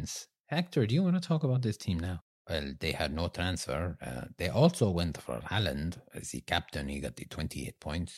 Hector, do you want to talk about this team now? Well, they had no transfer. Uh, they also went for Haaland as the captain. He got the 28 points.